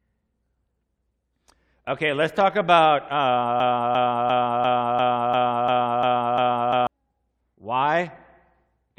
Okay, let's talk about um, Why